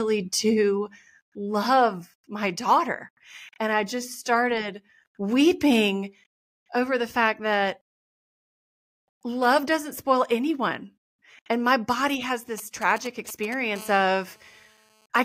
do love my daughter. And I just started weeping over the fact that love doesn't spoil anyone. And my body has this tragic experience of I